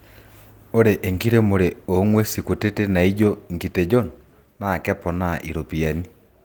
ore enkiremore oo ng'uesi kutiti naijo inkitejon naa keponaa iropiani